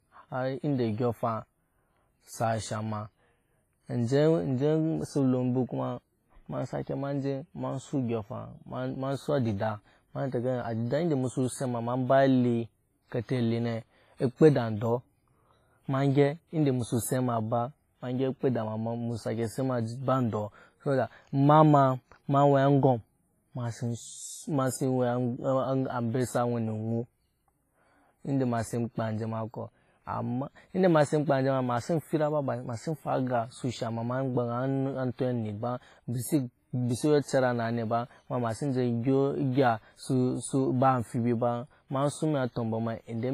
Ai ende odyɔŋ afaŋ sa shaŋ ama enje nje ma sake ma je ma suŋ odyɔŋ afaŋ ma suŋ adida ma teke adida ende musu ese ma ema ba ele kete ele ne okpe eda ndɔɔ ma gyɛp ende musu se ema ndɔɔ ma gyɛp ende musu se ema ba ma gyɛp oke eda musake se ema ba ndɔɔ so da ema ma ema we aŋgom ema si we ambe sawe ni eŋu ende ema sin kpaa anje ema ko ende masi sin kpaa anje ma ma si fira ba ma si fwa aga so shaŋ ma gboŋa antɔi anit ba mbi si we a cara na anit kuma be si je gyɛp ogya su ba amfibi ba ema suŋ mi atɔmbɔ ema ende